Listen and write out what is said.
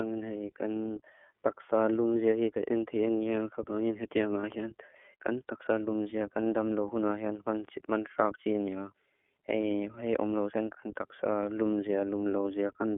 tran in hae kan taqsa lumziya hi ka inti in yaa Ḥabaa in hiti yaa ngaa hiant. Kan taqsa lumziya kan damlo huna hiant. Man chitman fraaq ji in yaa. Ae ohe omlozen kan taqsa lumziya lumloziya kan